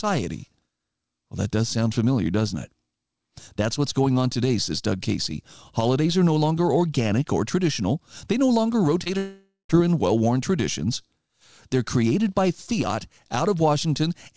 society. Well, that does sound familiar, doesn't it? That's what's going on today, says Doug Casey. Holidays are no longer organic or traditional. They no longer rotate nature and well worn traditions. They're created by fiat out of Washington